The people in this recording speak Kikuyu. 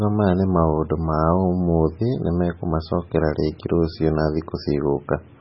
maya nĩ maũndũ mao ũmũthĩ nĩ mekũmacokera rĩngĩ rũciu na thikũ cigũka.